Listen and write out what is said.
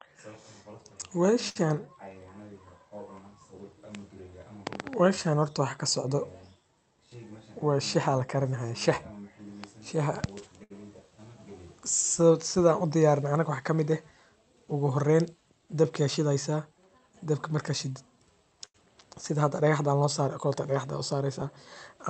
Suashan waxaa kasocdaa waa shah ayaa lakarini haaya sidaan u diyaarino anaga waxaa kamid ah dab ayaa shideysa sida meesha ka muuqato